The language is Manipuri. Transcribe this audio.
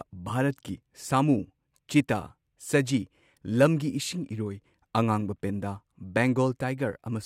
ꯚꯥꯔꯠꯀꯤ ꯁꯥꯃꯨ, ꯆꯤꯇꯥ ꯁꯖꯤ, ꯂꯝꯒꯤ ꯏꯁꯤꯡ ꯏꯔꯣꯏ, ꯑꯉꯥꯡꯕ ꯄꯥꯟꯗꯥ, ꯕꯦꯡꯒꯜ ꯇꯥꯏꯒꯔ,